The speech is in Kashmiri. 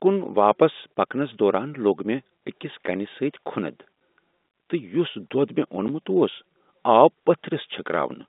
واپس پکنس دوران لوگ مےٚ أكِس كَنہِ سٕتۍ کھُند ، تہٕ یُس دۄد مےٚ اونمُت اوس آو پتھرِس چھكراونہٕ ۔